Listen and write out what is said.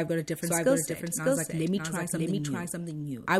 So I've got a different skill set. And I was like, let me try something new.